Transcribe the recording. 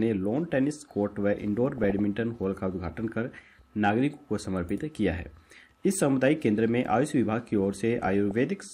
बने lawn tennis court व indoor badminton hall का उद्घाटन कर नागरिकों को समर्पित किया है इस सामुदायिक केंद्र में आयुष विभाग की ओर से आयुर्वेदिक